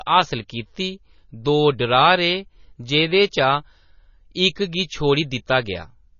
हासल कीती, दो ड्रा रेह्, जेह्‌‌दे चा इक गी छोड़ी दित्ता गेआ।